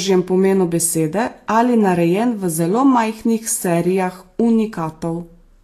ožjem pomenu besede ali narejen v zelo majhnih serijah unikatov.